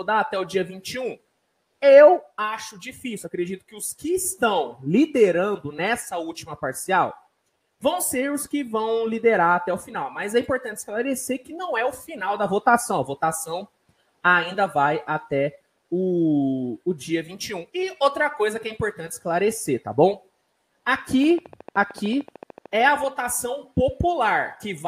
mudar até o dia 21? Eu acho difícil. Acredito que os que estão liderando nessa última parcial vão ser os que vão liderar até o final. Mas é importante esclarecer que não é o final da votação. A votação ainda vai até o, o dia 21. E outra coisa que é importante esclarecer, tá bom? Aqui, aqui é a votação popular que vai